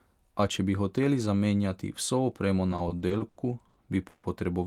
A če bi hoteli zamenjati vso opremo na oddelku, bi potrebovali